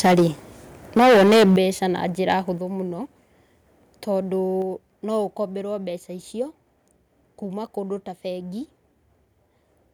rĩ no wone mbeca na njĩra hũthũ mũno tondũ no ũkomberwo mbeca icio kuma kũndũ ta bengi.